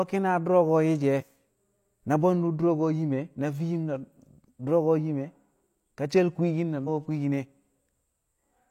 ki̱na dṵro̱ ko̱ yi̱shi̱ na bwe̱ndṵ dṵro̱ ko̱ yim e, na fii yim da dṵro̱ ko̱ yim e̱, na shel kwiikin da ko̱ kwiikin e,